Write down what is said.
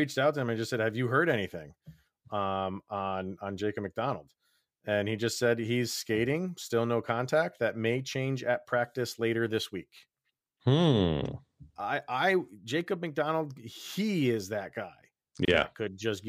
reached out to him and just said, "Have you heard anything um, on on Jacob MacDonald?" And he just said he's skating, still no contact. That may change at practice later this week. Hmm. I I Jacob MacDonald, he is that guy. Yeah. could just